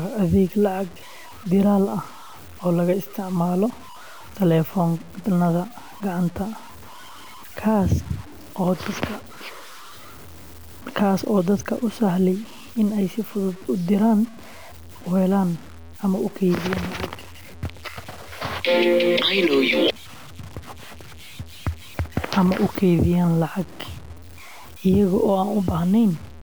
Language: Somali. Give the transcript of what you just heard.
adeeg lacag-diraal ah oo laga isticmaalo taleefannada gacanta, kaas oo dadka u sahlaya inay si fudud u diraan, u helaan, ama u kaydiyaan lacag iyagoo aan u baahnayn